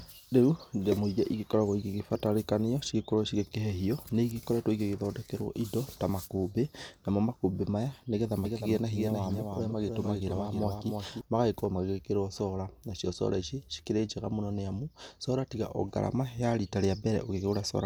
Rĩu, indo imwe iria igĩkoragwo igĩgĩbatarĩkania cigĩkorwo cigĩkĩhehio, nĩigĩkoretwo igĩgĩthondekerwo indo, ta makũmbĩ, namo makũmbĩ maya, nĩgetha makĩgĩe na hinya wamo ũrĩa magĩtũmagĩra wa mwaki, magagĩkorwo magĩgĩkĩrwo cora, nacio cora ici, cikĩ njega mũno nĩamu, cora tiga o ngarama ya rita rĩambere ũkĩgũra cora